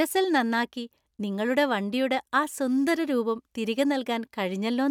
ഉരസല്‍ നന്നാക്കി നിങ്ങളുടെ വണ്ടിയുടെ ആ സുന്ദര രൂപം തിരികെ നൽകാന്‍ കഴിഞ്ഞല്ലോന്നാ